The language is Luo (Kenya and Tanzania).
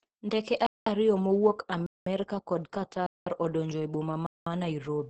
Ndeke ariyo mowuok Amerka kod Katar odonjo e boma ma Nairobi.